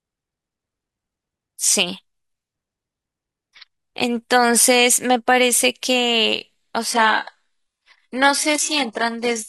Sí. Entonces, me parece que, o sea, No sé si entran